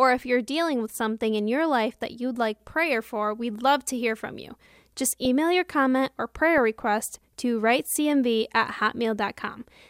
or if you're dealing with something in your life that you'd like prayer for, we'd love to hear from you. Just email your comment or prayer request to writecmv at hotmail.com.